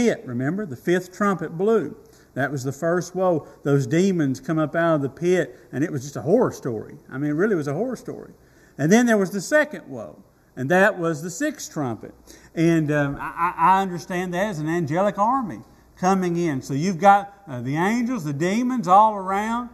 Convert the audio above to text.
pit. Remember, the fifth trumpet blew. That was the first woe. Those demons come up out of the pit, and it was just a horror story. I mean, it really was a horror story. And then there was the second woe, and that was the sixth trumpet. And um, I, I, understand that as an angelic army coming in. So you've got uh, the angels, the demons all around,